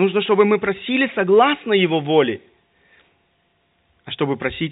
Нужно, чтобы мы просили согласно Его воле. А чтобы просить